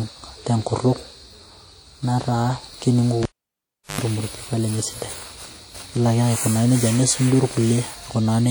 tenkutum nataa keningo kulie nelo aikunaa n jia nisum irkuelie aikunaa